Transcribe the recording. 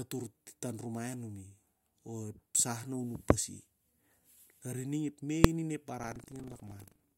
atur ti tan rumai anumi. O ep sah na unuk pasi lari ning ep mein inep baran ting an lakman.